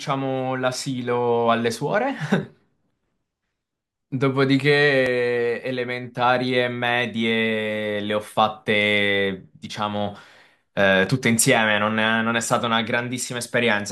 diciamo, l'asilo alle suore. Dopodiché elementari e medie le ho fatte, diciamo, eh, tutte insieme, non è, non è stata una grandissima esperienza,